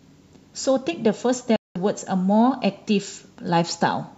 so take the first step towards a more active lifestyle